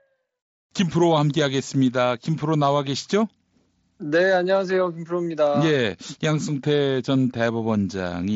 김프로와 함께하겠습니다. 김프로 나와 계시죠? 네, 안녕하세요. 김프로입니다. 예, 양승태 전 대법원장이